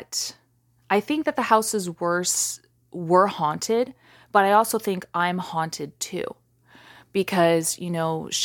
I think that the houses were were haunted, but I also think I'm haunted too. Because, you know,